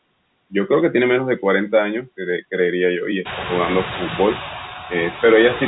yo creo que tiene menos de 40 años, cre- creería yo, y está jugando fútbol. Eh, pero ella sí